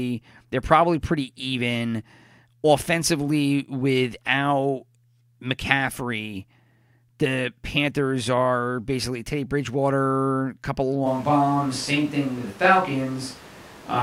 They're probably pretty even offensively without McCaffrey. The Panthers are basically Teddy Bridgewater, a couple of long bombs. Same thing with the Falcons. Uh,